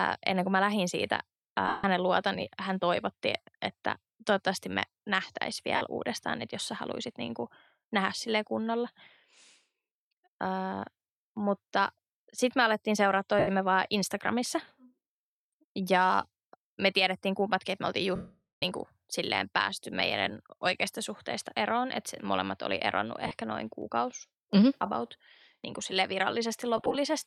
ennen kuin mä lähdin siitä ää, hänen luotani, hän toivotti, että toivottavasti me nähtäis vielä uudestaan, että jos sä haluaisit niin kuin nähdä sille kunnolla. Öö, mutta sitten me alettiin seuraa toisimme vaan Instagramissa. Ja me tiedettiin kummatkin, että me oltiin just niin kuin, silleen päästy meidän oikeasta suhteesta eroon. Että molemmat oli eronnut ehkä noin kuukausi mm-hmm. about, niin kuin silleen virallisesti lopullisesti.